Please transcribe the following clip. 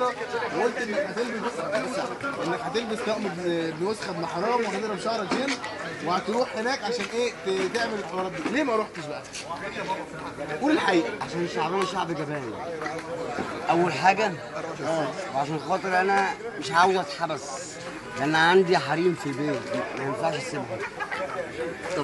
وقلت انك هتلبس انك هتلبس طقم بوسخه ابن حرام وهتضرب شعر جن وهتروح هناك عشان ايه تعمل الحوارات دي، ليه ما رحتش بقى؟ قول الحقيقه عشان الشعراوي شعب جبان اول حاجه آه. وعشان خاطر انا مش عاوز اتحبس لان انا عندي حريم في البيت ما ينفعش اسيبها طب